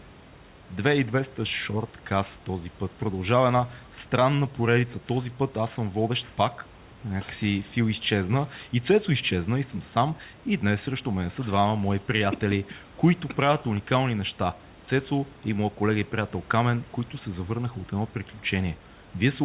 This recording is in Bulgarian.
2200 шорткаст този път. Продължава една странна поредица. Този път аз съм водещ пак. Някакси Фил изчезна и Цецо изчезна и съм сам и днес срещу мен са двама мои приятели, които правят уникални неща. Цецо и моят колега и приятел Камен, които се завърнаха от едно приключение. Вие се